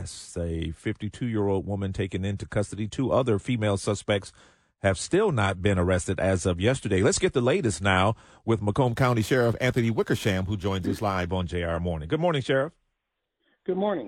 A 52 year old woman taken into custody. Two other female suspects have still not been arrested as of yesterday. Let's get the latest now with Macomb County Sheriff Anthony Wickersham, who joins us live on JR Morning. Good morning, Sheriff. Good morning.